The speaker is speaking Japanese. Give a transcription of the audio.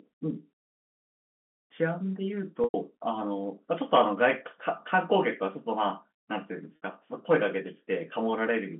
う、うん治安で言うと、あの、まあちょっとあの外、か、観光客はちょっとまあ、なんていうんですか、ちょっと声かけてきて、かもられるみ